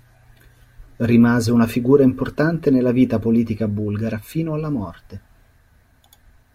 Rimase una figura importante nella vita politica bulgara fino alla morte.